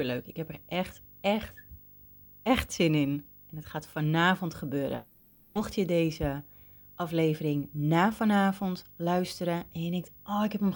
Ik heb er echt, echt, echt zin in. En het gaat vanavond gebeuren. Mocht je deze aflevering na vanavond luisteren en je denkt: Oh, ik heb hem